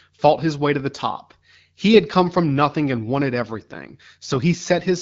fought his way to the top. He had come from nothing and wanted everything, so he set his